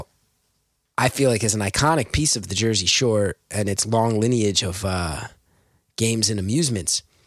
I feel like, is an iconic piece of the Jersey Shore and its long lineage of uh, games and amusements.